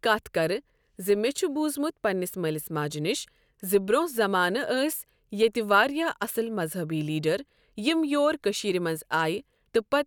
کتھ کرٕ کہِ مےٚ چھُ بوٗزمُت پنٛنس مٲلِس ماجہِ نش زِ برٛۄنٛہہ زمانہٕ ٲسۍ ییٚتہِ واریاہ اَصٕل مَذہبی لیٖڈَر یِم یور کٔشیٖرِ منٛز آیہ تہٕ پتہٕ